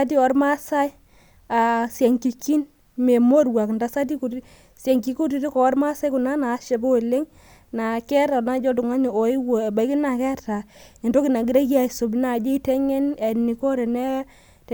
oormaa sai aasiankikin memoruak intasati kutitik oo maasai naasipa oleng' ebaki naaji naa keeta oltung'ani oyewuo , neeta entoki naigira aiteng'en